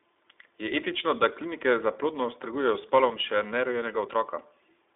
Je etično, da klinike za plodnost trgujejo s spolom še nerojenega otroka?